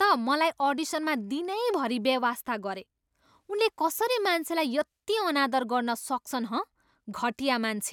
त मलाई अडिसनमा दिनैभरि बेवास्ता गरे। उनले कसरी मान्छेलाई यति अनादर गर्न सक्छन्, हँ? घटिया मान्छे!